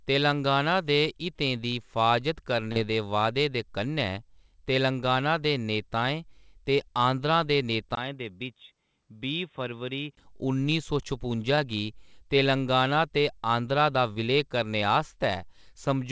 तेलंगाना दे हितें दी फ्हाजत करने दे वादे दे कन्नै तेलंगाना दे नेताएं ते आंध्र दे नेताएं दे बिच्च बीह् फरवरी उन्नी सौ छपुंजा गी तेलंगाना ते आंध्र दा विलय करने आस्तै